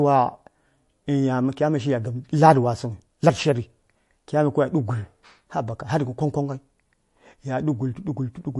wa kya məshi ya ghəm la:d wasəŋ lad zhyoɗi kya wumi ya ɗu gul haba kai har yi ɗu konkon ghai tə ɗu gul tə ɗu gul tə ɗu gul